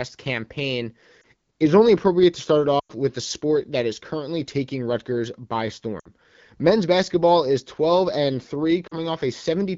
campaign. Is only appropriate to start it off with the sport that is currently taking Rutgers by storm. Men's basketball is 12 and 3 coming off a 72